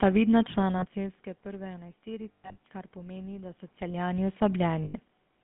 vidna člana celjske prve enajsterice, kar pomeni, da so Celjani oslabljeni.